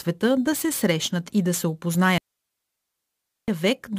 света да се срещнат и да се опознаят. век